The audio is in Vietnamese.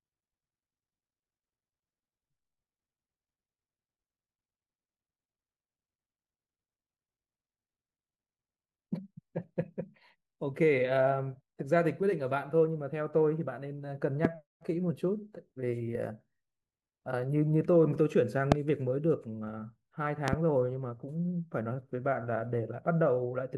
Ok, à, thực ra thì quyết định ở bạn thôi nhưng mà theo tôi thì bạn nên à, cân nhắc kỹ một chút tại vì à, à, như như tôi tôi chuyển sang cái việc mới được à, hai tháng rồi nhưng mà cũng phải nói với bạn là để lại bắt đầu lại từ